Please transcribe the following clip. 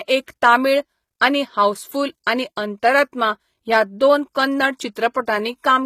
एक तमिळ, आनी हाऊसफुल आनी अंतरात्मा ह्या दोन कन्नड चित्रपटांनी काम